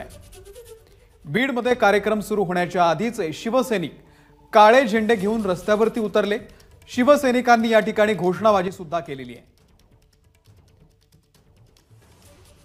आहे बीडमध्ये कार्यक्रम सुरू होण्याच्या आधीच शिवसैनिक काळे झेंडे घेऊन रस्त्यावरती उतरले शिवसैनिकांनी या ठिकाणी घोषणाबाजी सुद्धा केलेली आहे